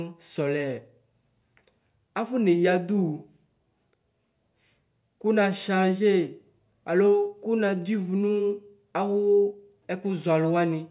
sɔlɛr. Afɔ neyadʋwu kʋna shaje, alo kunadu wu nu awu ɛkuzɔ aluwanɩ,